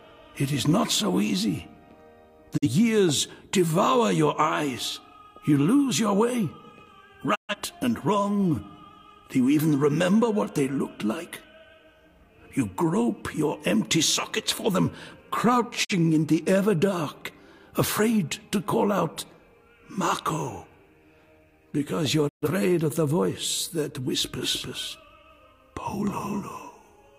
it is not so easy. The years devour your eyes. You lose your way. Right and wrong. Do you even remember what they looked like? You grope your empty sockets for them, crouching in the ever dark, afraid to call out, Marco, because you're afraid of the voice that whispers, Polo.